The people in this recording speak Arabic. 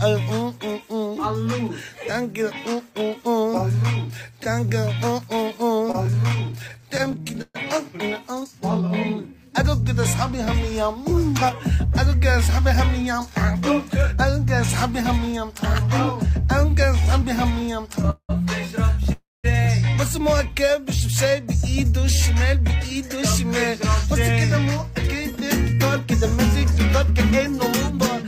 كان كده كان كده كان كده اقول كده اصحابي هم يام اقول كده اصحابي هم يام اقول كده اصحابي هم يام اقول كده اصحابي هم يام عاصم وكاب الشبشاي بايده الشمال بايده الشمال بص كده مو اكيد بطل كده ماسك بطل كانه منبر